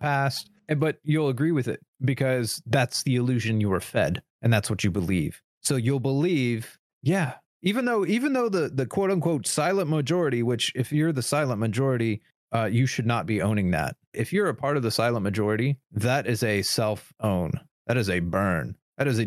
past but you'll agree with it because that's the illusion you were fed and that's what you believe. So you'll believe, yeah, even though even though the the quote unquote silent majority, which if you're the silent majority, uh, you should not be owning that. If you're a part of the silent majority, that is a self own. That is a burn. That is a